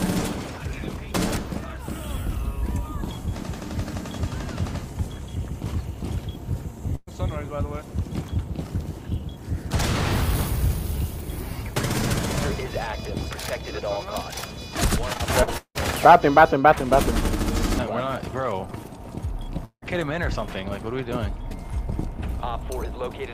protected at all costs. Bathroom, bathroom, bathroom, bathroom. No, we're not, bro. Barricade him in or something. Like, what are we doing? 4 is located